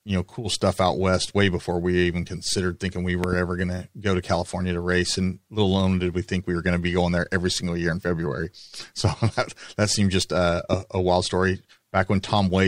you know cool stuff out west way before we even considered thinking we were ever going to go to California to race. And little alone did we think we were going to be going there every single year in February. So that, that seemed just a, a, a wild story. Back when Tom Ways